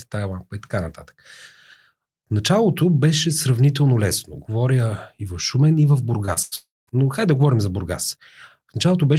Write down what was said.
тая лампа? И така нататък. Началото беше сравнително лесно. Говоря и в Шумен, и в Бургас. Но хайде да говорим за Бургас. В началото беше